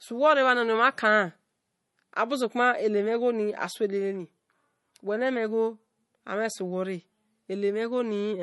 abusojpan enemhen igho asuli nyan amhanlen isuwe ore elen mhe igho